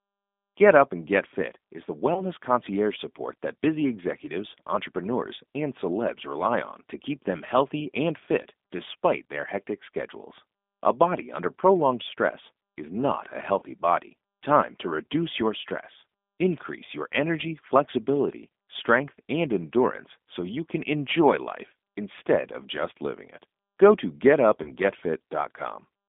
Get Up and Get Fit is the wellness concierge support that busy executives, entrepreneurs, and celebs rely on to keep them healthy and fit despite their hectic schedules. A body under prolonged stress is not a healthy body. Time to reduce your stress. Increase your energy, flexibility, strength, and endurance so you can enjoy life instead of just living it. Go to getupandgetfit.com.